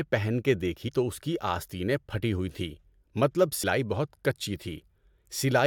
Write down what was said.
پہن کے دیکھی تو اس کی آستینس پھٹی ہوئی تھی مطلب سلائی بہت کچی تھی، سلائی